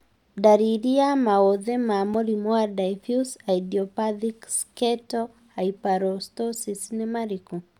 Ndariri na maũthĩ ma mũrimũ wa Diffuse idiopathic sketal hyperostosis nĩ marĩkũ?